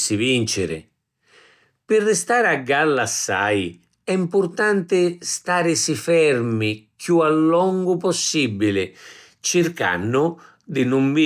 vinciri. Pi ristari a galla assai è mpurtanti starisi fermi chiù a longu possibili, circannu di nun